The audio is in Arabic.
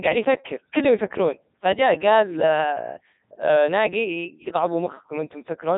قاعد يفكر كلهم يفكرون فجاء قال آه آه ناقي يقطع ابو مخكم انتم تفكرون